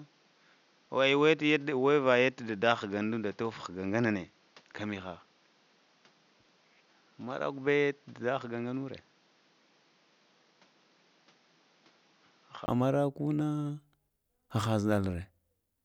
wei wei yet da dah hga dadada tot hga, wga nane ka mihaha marak be dadahga banure aha marak wo aha zdal re